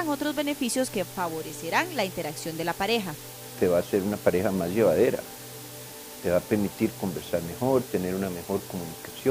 otros beneficios que favorecerán la interacción de la pareja. Te va a hacer una pareja más llevadera, te va a permitir conversar mejor, tener una mejor comunicación,